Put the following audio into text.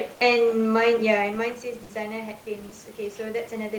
and mine ya and mine says designer hat paints so that's another difference